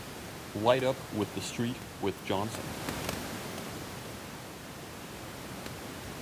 Light up with the street with Johnson!